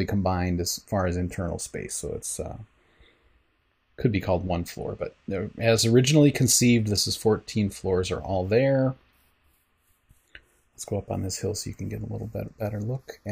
combined as far as internal space, so it's uh, could be called one floor, but as originally conceived, this is 14 floors are all there. Let's go up on this hill so you can get a little bit better look